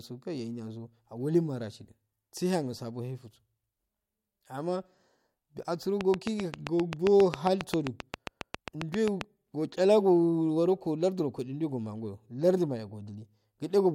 kayi ehiyaso angol woluma rasho du tseheyangol eutuso amma ajuso koggigi godo halssodo nduwe gochala go hodo kode landu kodu ndure gomangoyo lardu mayo go godini kun ech gobo